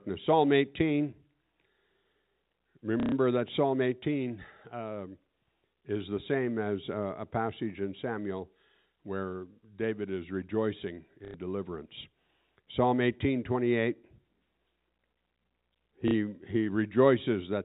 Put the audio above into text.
darkness. Psalm 18. Remember that Psalm 18 uh, is the same as uh, a passage in Samuel where David is rejoicing in deliverance. Psalm 18 28. He, he rejoices that